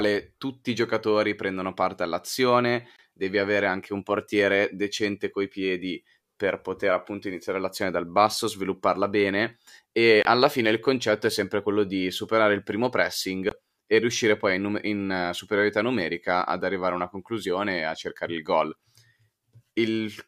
quale tutti i giocatori prendono parte all'azione, devi avere anche un portiere decente coi piedi per poter appunto iniziare l'azione dal basso, svilupparla bene e alla fine il concetto è sempre quello di superare il primo pressing e riuscire poi in, num- in eh, superiorità numerica ad arrivare a una conclusione e a cercare il gol. Il,